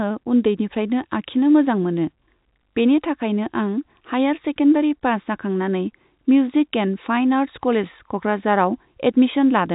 उन्दैनिफ्रायनो आखिनो मोजां मोनो। बेनि थाखायनो आं हाइयार सेकेण्डारि फास जाखांनानै music and fine arts college क'क्राझाराव एदमिसन लादों।